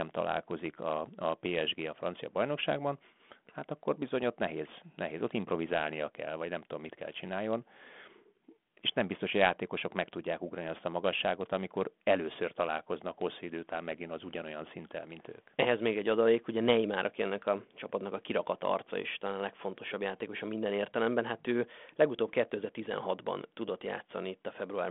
nem találkozik a, a PSG a francia bajnokságban, hát akkor bizony ott nehéz, nehéz, ott improvizálnia kell, vagy nem tudom, mit kell csináljon és nem biztos, hogy a játékosok meg tudják ugrani azt a magasságot, amikor először találkoznak hosszú idő után megint az ugyanolyan szinttel, mint ők. Ehhez még egy adalék, ugye Neymar, aki ennek a csapatnak a kirakat arca, és talán a legfontosabb játékos a minden értelemben, hát ő legutóbb 2016-ban tudott játszani itt a február-március